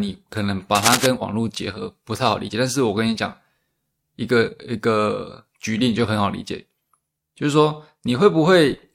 你可能把它跟网络结合不太好理解，但是我跟你讲一个一个举例就很好理解，就是说你会不会？